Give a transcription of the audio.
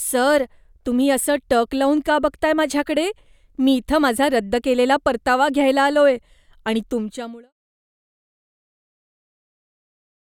Sir, तुम्ही असं टक लावून का बघताय माझ्याकडे? मी इथं माझा रद्द केलेला परतावा घ्यायला आलोय आणि तुमच्यामुळं मला विचित्र आणि किळसवाणं वाटतंय.